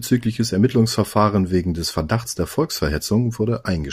diesbezügliches Ermittlungsverfahren wegen des Verdachts der Volksverhetzung wurde eingestellt.